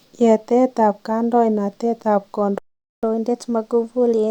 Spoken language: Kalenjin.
Yeteet ab kandoinantet ab kandoindet Magefuli